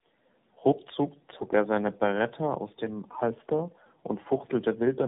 Ruckzuck zog er seine Beretta aus dem Halfter und fuchtelte wild